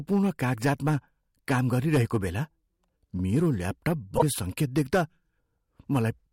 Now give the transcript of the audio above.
कागजातमा काम गरिरहेको बेला मेरो ल्यापटप हुने सङ्केत देख्दा मलाई